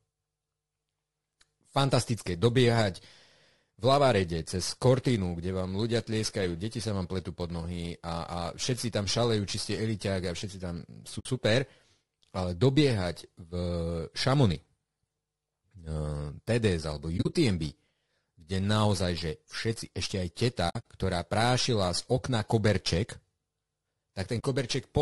fantastické. Dobiehať v Lavarede cez Kortínu, kde vám ľudia tlieskajú, deti sa vám pletú pod nohy a, a všetci tam šalejú, či ste eliťák a všetci tam sú super ale dobiehať v Šamony, eh, TDS alebo UTMB, kde naozaj, že všetci, ešte aj teta, ktorá prášila z okna koberček, tak ten koberček